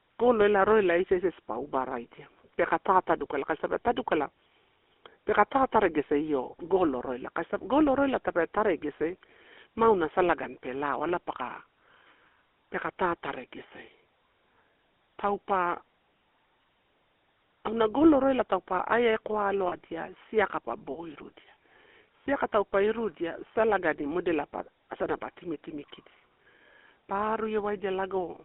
Galo ela raila eisa esese pa obaridia, peka tata dukala kasi tape taduka, peka tataregese io golo roila kasi, golo roila tape taregese ma auna salagani pe lao, ala paka, peka tataregese. Taupa, auna golo roela taupe aiaiko aloadia, siaka pa bo irudia, siaka taupe irudia, salagani modela pa, asana pa timitimikidia. Pari ewaidia lago